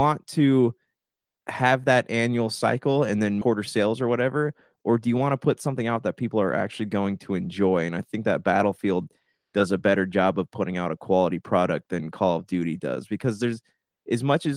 want to have that annual cycle and then quarter sales or whatever or do you want to put something out that people are actually going to enjoy and i think that battlefield does a better job of putting out a quality product than call of duty does because there's as much as